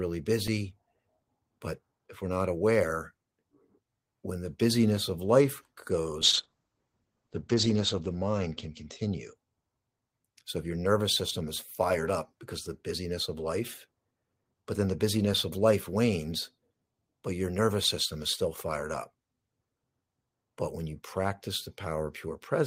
really busy, but if we're not aware, when the busyness of life goes, the busyness of the mind can continue. So if your nervous system is fired up because the busyness of life, but then the busyness of life wanes, but your nervous system is still fired up. But when you practice the power of pure